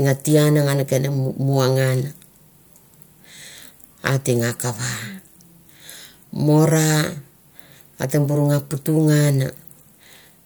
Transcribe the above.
nga tian kana mua ngan ate nga kava. Mo ra ate bor nga kena kana mua ngan